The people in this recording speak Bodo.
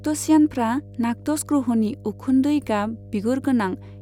नाक्ट'सियानफ्रा नाक्टस ग्रहनि उखुन्दै गाब बिगुरगोनां